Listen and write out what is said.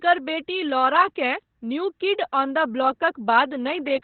बेटी लौराकेँ 'new kid on the ब्लॉक'क बाद नहि